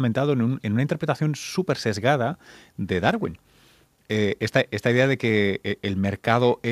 fundamentado en, una interpretación súper sesgada de Darwin. Eh, esta, idea de que eh, el mercado